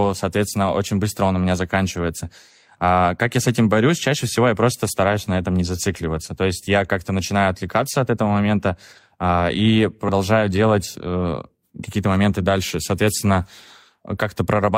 соответственно, очень быстро он у меня заканчивается. А как я с этим борюсь? Чаще всего я просто стараюсь на этом не зацикливаться. То есть я как-то начинаю отвлекаться от этого момента а, и продолжаю делать э, какие-то моменты дальше. Соответственно, как-то прорабатывать